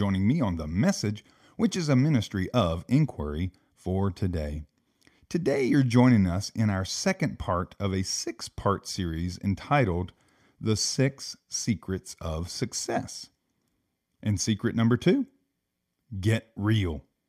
joining me on The Message, which is a ministry of inquiry for today. Today, you're joining us in our second part of a six part series entitled The Six Secrets of Success. And secret number two get real.